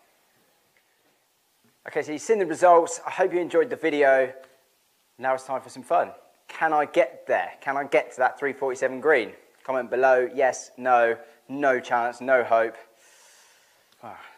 Okay, so you've seen the results. I hope you enjoyed the video. Now it's time for some fun. Can I get there? Can I get to that 347 green? Comment below, yes, no, no chance, no hope. Oh,